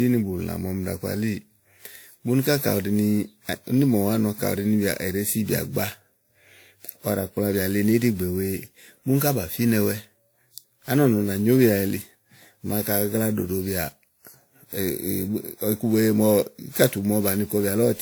nì bùlà màa ɔmi ɖàa kpalí búnì ka ù ɖi ni úni ɖi màa ɔmi wá nɔ ka ù ɖi ni èɖèe sibìà gbàa ɔwɔ ɖàa kplabìà linì íɖì ìgbè wèe búni ká bà fínɛwɛ ánɔ̀nɔ̀ nà nyobìà elí màa ka à gagla ɖòɖò bìà iku wèe ɔwɔ, íkàtù wèe màa ɔwɔ bàni kɔbìà lóó ɔtì